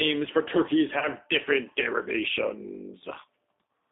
names for turkeys have different derivations.